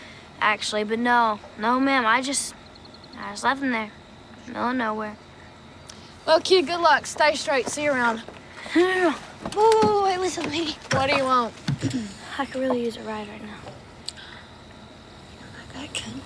actually, but no, no, ma'am, I just, I just left him there, middle of nowhere. Well, kid, good luck. Stay straight. See you around. Whoa, whoa, whoa, wait, listen, lady. What do you want? I could really use a ride right now. I got company.